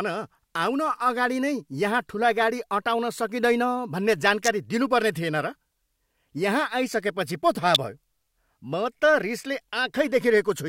आउन अगाडि नै यहाँ ठुला गाडी अँटाउन सकिँदैन भन्ने जानकारी दिनुपर्ने थिएन र? यहाँ आइसकेपछि पो थाहा भयो। म त रिसले आँखै देखिरहेको